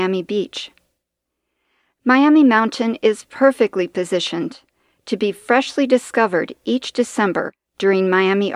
Miami Beach. Miami Mountain is perfectly positioned to be freshly discovered each December during Miami